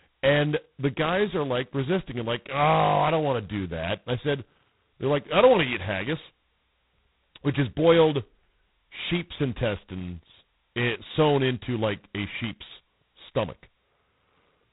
And the guys are like resisting and like, oh, I don't want to do that. And I said, they're like, I don't want to eat haggis, which is boiled sheep's intestines it, eh, sewn into like a sheep's stomach.